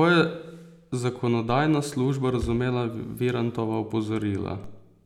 je zakonodajna služba razumela Virantova opozorila?